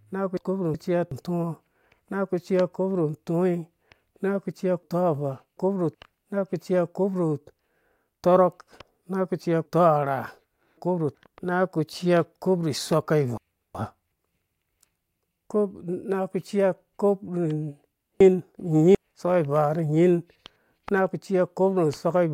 unaka ciya kop utɔɔ unaka ciya kop utɔnyi unaka ciya kop utɔvaa unaka ciya kop tɔrok unaka ciya kop tɔrha unaka ciya kop nu soka unyin ciya kop nu soka uvaa ciya kop nu soka untaar ciya kop nu soka unaa ciya kop nu soka utɔɔ ciya kop nu soka utɔnyi ciya kop nu soka utɔvaa ciya kop nu soka tɔrok ciya kop nu soka tɔrha ciya kop nu soka ivaa ciya kop nu soka ivaa unyin ciya kop nu soka